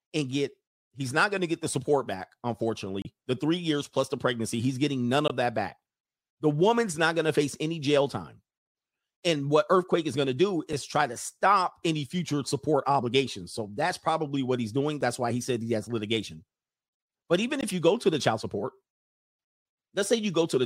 and get. He's not going to get the support back, unfortunately. The three years plus the pregnancy, he's getting none of that back. The woman's not going to face any jail time. And what Earthquake is going to do is try to stop any future support obligations. So that's probably what he's doing. That's why he said he has litigation. But even if you go to the child support, Let's say you go to the